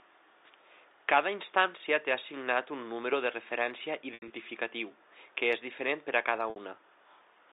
Cada instància té assignat un número de referència identificatiu, que és diferent per a cada una.